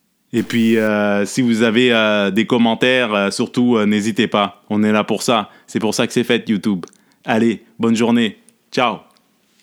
Et puis, euh, si vous avez euh, des commentaires, surtout, n'hésitez pas. On est là pour ça. C'est pour ça que c'est fait, YouTube. Allez, bonne journée. Ciao.